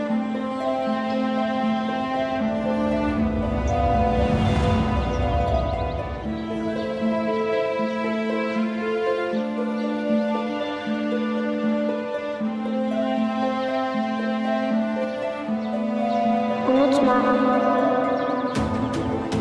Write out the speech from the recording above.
Thank you.